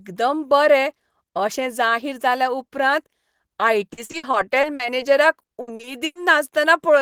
एकदम बरे अशें जाहीर जाल्याउपरांत आय. टी. सी. हॉटेल मॅनेजराक उमेदीन नाचतना